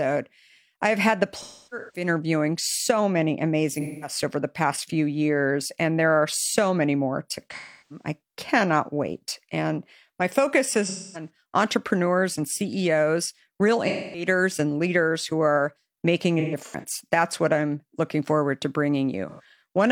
I've had the pleasure of interviewing so many amazing guests over the past few years, and there are so many more to I cannot wait. And my focus is entrepreneurs and CEOs, real innovators and leaders who are making a difference. That's what I'm looking forward to bringing you. One